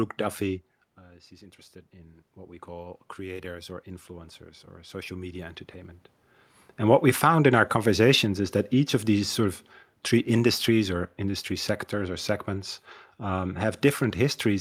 Brooke Duffy, uh, she's interested in what we call creators or influencers or social media entertainment. And what we found in our conversations is that each of these sort of three industries or industry sectors or segments um, have different histories